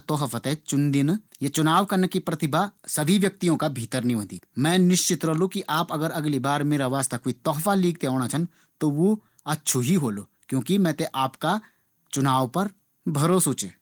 तोहफा थें चुणदिन। या चुनाव करना की प्रतिभा सभी लोगों का भीतर नी होंदी। मैं निश्चित रलु की आप अगर अगली बार मेरा वास्ता कुई तोहफा लीक थें औणा छन त वू अच्छू ही होलू। क्योंकि मैं थें आपका चुनाव पर भरोषु च।